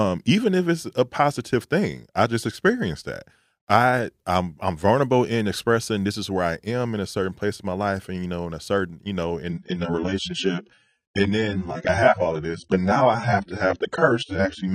Um, even if it's a positive thing, I just experienced that. I I'm I'm vulnerable in expressing this is where I am in a certain place of my life and you know in a certain you know in in the relationship and then like I have all of this but now I have to have the courage to actually